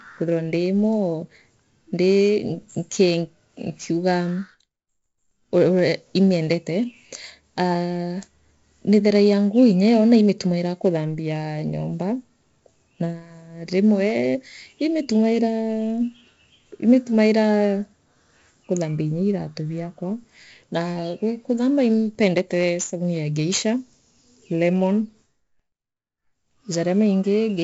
kwithirwa ndii moo nki nkiugaa u e imiendete aah ntheragia nguu nyayo naimitumairaa kuthambia nyombaa naa rimwe intumaira imitumairaa kuthaambia nyaa iratu biakwa naa kuthamba ii impendete sabuni ee geisha lemon jaria maingi